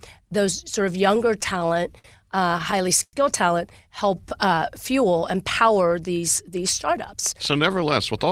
those sort of younger talent, uh, highly skilled talent, help uh, fuel and power these these startups. So, nevertheless, with all